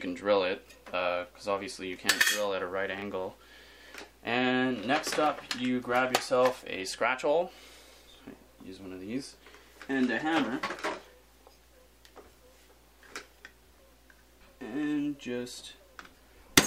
can drill it, because uh, obviously you can't drill at a right angle. And next up, you grab yourself a scratch awl. Use one of these. And a hammer. And just